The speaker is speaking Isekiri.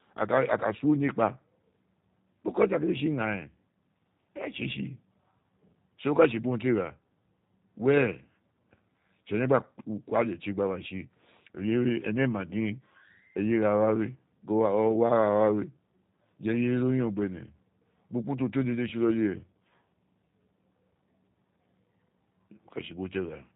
a ka su mi kpa bo ko owun a kele tse eren o ka tse ubo bro wun ro gho were ti ene gba ku ale ti e gba wa tsi eye we ene ma gin eye gha wa we o wa gha wawe di eyewe do yon gbemi ubo ku bo tiu uwo to owun re tse iloli re o ka tse ubo te gha.